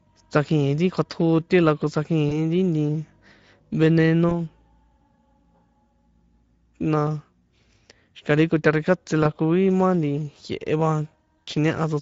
tsakjiin ri kuatjote la ko tsakjiin ri veneno na, xika ri kotarꞌin kjatse la koi ma jie̱he va, chji̱ñeha